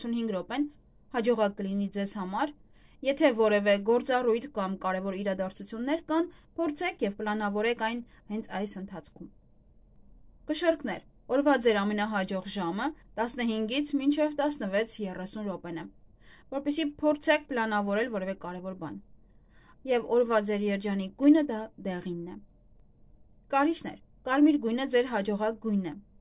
րոպեն հաջողակ կլինի ձեզ համար Եթե որևէ գործառույթ կամ կարևոր իրադարձություններ կան, փորձեք եւ պլանավորեք այն հենց այս ընթացքում։ Կշերկներ. Օրվա ձեր ամենահաջող ժամը 15-ից մինչև 16:30 րոպեն է։ Որպեսզի փորձեք պլանավորել որևէ կարևոր բան։ Եվ օրվա ձեր երջանիկ գույնը դա դեղինն է։ Կարիճներ. Կարմիր գույնը ձեր հաջողակ գույնն է